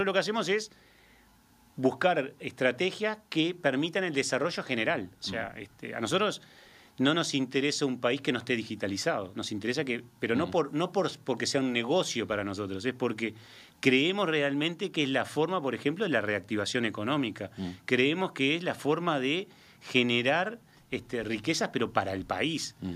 lo que hacemos es buscar estrategias que permitan el desarrollo general. O sea, mm. este, a nosotros no nos interesa un país que no esté digitalizado. Nos interesa que, pero no mm. por, no por porque sea un negocio para nosotros, es porque creemos realmente que es la forma, por ejemplo, de la reactivación económica. Mm. Creemos que es la forma de generar este, riquezas, pero para el país.